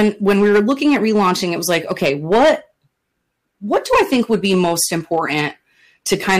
when we were looking at relaunching, it was like, okay, what what do I think would be most important to kind